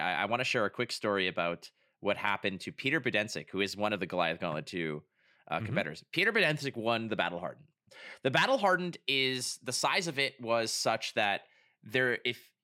I, I want to share a quick story about what happened to Peter Budensic, who is one of the Goliath Gauntlet 2 uh, mm-hmm. competitors. Peter Benedzic won the battle hardened. The battle hardened is the size of it was such that there, if